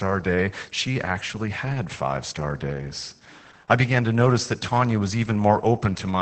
star day. She actually had five star days. I began to notice that Tanya was even more open to